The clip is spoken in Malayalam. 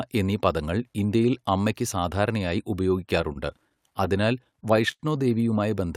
എന്നീ പദങ്ങൾ ഇന്ത്യയിൽ അമ്മയ്ക്ക് സാധാരണയായി ഉപയോഗിക്കാറുണ്ട്, അതിനാൽ വൈഷ്ണോദേവിയുമായി